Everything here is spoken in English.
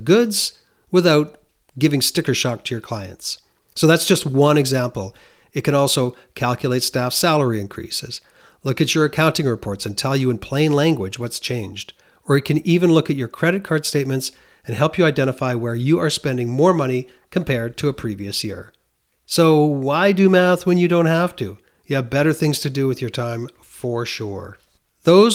goods without giving sticker shock to your clients. So that's just one example. It can also calculate staff salary increases, look at your accounting reports and tell you in plain language what's changed, or it can even look at your credit card statements and help you identify where you are spending more money compared to a previous year. So, why do math when you don't have to? You have better things to do with your time for sure. Those